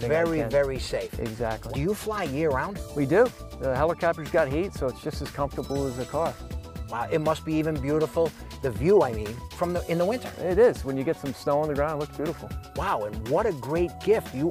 very, very safe. Exactly. Do you fly year round? We do. The helicopter's got heat, so it's just as comfortable as a car. Wow, it must be even beautiful. The view, I mean, from the in the winter. It is. When you get some snow on the ground, it looks beautiful. Wow, and what a great gift. You